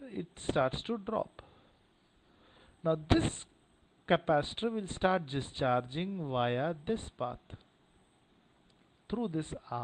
it starts to drop now this capacitor will start discharging via this path through this R